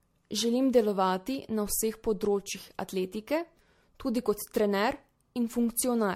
Želim delovati na vseh področjih atletike, tudi kot trener in funkcionar.